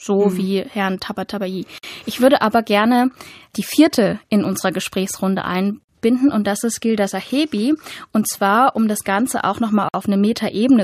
so mhm. wie Herrn Tabatabai. Ich würde aber gerne die vierte in unserer Gesprächsrunde einbinden und das ist Gilda Sahebi und zwar um das Ganze auch nochmal auf eine Metaebene